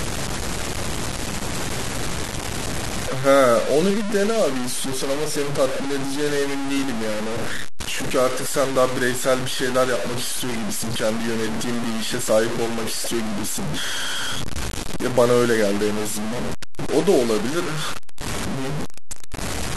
Ha, onu bir dene abi istiyorsan ama seni tatmin edeceğine emin değilim yani. Çünkü artık sen daha bireysel bir şeyler yapmak istiyor gibisin. Kendi yönettiğin bir işe sahip olmak istiyor gibisin. Ya bana öyle geldi en azından. O da olabilir. Hı-hı.